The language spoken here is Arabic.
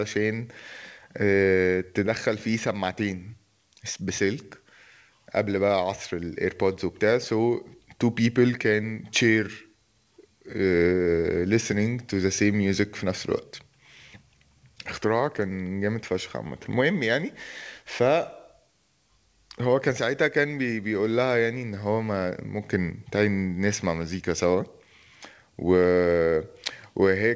علشان آه، تدخل فيه سماعتين بسلك قبل بقى عصر الايربودز وبتاع سو تو بيبل كان تشير آه، listening to the same music في نفس الوقت اختراع كان جامد فشخ عامة المهم يعني ف هو كان ساعتها كان بي بيقول لها يعني ان هو ما ممكن تعالي نسمع مزيكا سوا و وهي